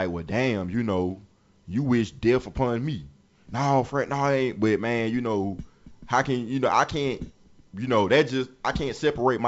well, damn, you know, you wish death upon me. No, Fred, no, I ain't. But man, you know, how can you know? I can't. You know, that just I can't separate